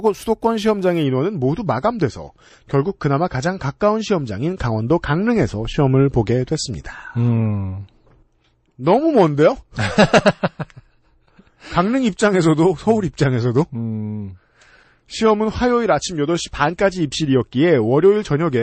수도권 시험장의 인원은 모두 마감돼서 결국 그나마 가장 가까운 시험장인 강원도 강릉에서 시험을 보게 됐습니다. 음. 너무 먼데요? 강릉 입장에서도 서울 입장에서도 음. 시험은 화요일 아침 8시 반까지 입실이었기에 월요일 저녁에